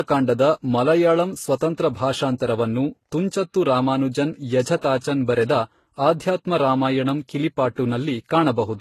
ಕಾಂಡದ ಮಲಯಾಳಂ ಸ್ವತಂತ್ರ ಭಾಷಾಂತರವನ್ನು ತುಂಚತ್ತು ರಾಮಾನುಜನ್ ಎಝುತಾಚನ್ ಬರೆದ ಅಧ್ಯಾತ್ಮ ರಾಮಾಯಣಂ ಕಿಲಿಪಾಟ್ಟು ನಲ್ಲಿ ಕಾಣಬಹುದು.